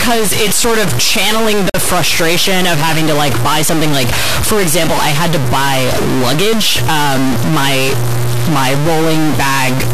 because it's sort of channeling the frustration of having to like buy something like for example I had to buy luggage um my my rolling bag